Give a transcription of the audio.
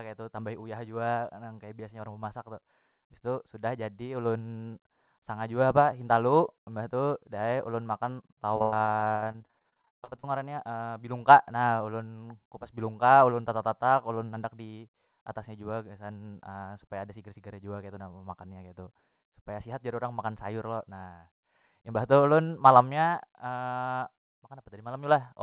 ketu tambahi uyah jua nang kaya biasanya orang bemasak tu, bistu sudah jadi ulun sanga jua pa hintalu mbah tu dah ae ulun makan lawan apa tu ngarannya bilungka na ulun kupas bilungka ulun tatak- tatak ulun andak di atas nya jua gasan supaya ada sigar- sigarnya jua ketu na memakanya keitu supaya sihat jar urang makan sayur lo na imbah tu ulun malamnya makan apa tadi malam tu lah